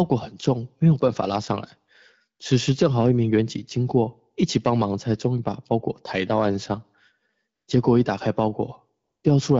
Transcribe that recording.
裹很重，没有办法拉上来。此时正好一名员警经过，一起帮忙才终于把包裹抬到岸上。结果一打开包裹，掉出